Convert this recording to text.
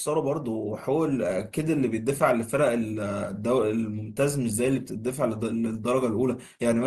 برضو وحقوق اكيد اللي بيدفع لفرق ال- الدو... الممتاز مش زي اللي بتدفع لد- للدرجه الاولى يعني